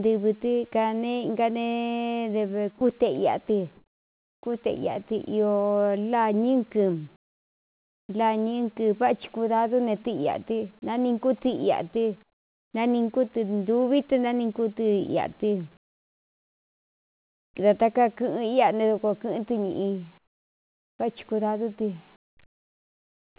ntɨvɨ tɨ ka ne inga nedvkúteꞌ iꞌa tɨ kúteꞌ iꞌa tɨ i lañɨ́ncɨ lañɨ́ncɨ váꞌ chi kudadú ne tɨ iꞌa tɨ nani nkú tɨ ia tɨ nani nkú tɨ ntūvi te náni kú tɨ iaa tɨ da takaa kɨ̄ꞌɨn íꞌa ne doko kɨ̄ꞌɨ́n tɨ ñīꞌi vá chi kudadú tɨ